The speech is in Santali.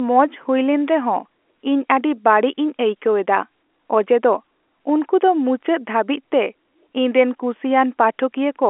ᱢᱚᱡ ᱦᱩᱭ ᱞᱮᱱ ᱨᱮᱦᱚᱸ ᱤᱧ ᱟᱹᱰᱤ ᱵᱟᱹᱲᱤᱡᱽᱤᱧ ᱟᱹᱭᱠᱟᱹᱣ ᱮᱫᱟ ᱚᱡᱮ ᱫᱚ ᱩᱝᱠᱩ ᱫᱚ ᱢᱩᱪᱟᱹᱫ ᱫᱷᱟᱹᱵᱤᱡᱛᱮ ᱤᱧᱨᱮᱱ ᱠᱩᱥᱤᱭᱟᱱ ᱯᱟᱴᱷᱚᱠᱤᱭᱟᱹ ᱠᱚ